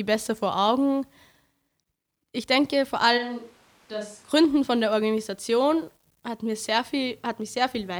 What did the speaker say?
besser vor Augen. Ich denke vor allem, das Gründen von der Organisation hat, mir sehr viel, hat mich sehr viel